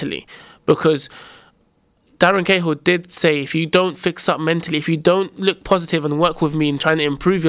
mentally because. Darren Cahill did say if you don't fix up mentally, if you don't look positive and work with me in trying to improve